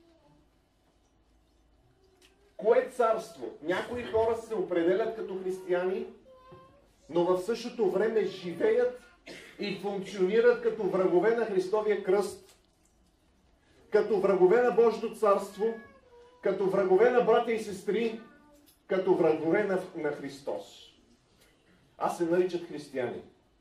Кое царство? Някои хора се определят като християни, но в същото време живеят и функционират като врагове на Христовия кръст, като врагове на Божието царство, като врагове на братя и сестри, като врагове на, на Христос. Аз се наричат християни.